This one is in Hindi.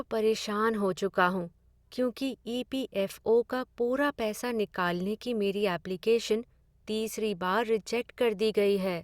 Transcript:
परेशान हो चुका हूँ क्योंकि ई. पी. एफ. ओ. का पूरा पैसा निकालने की मेरी ऐप्लिकेशन तीसरी बार रिजेक्ट कर दी गई है।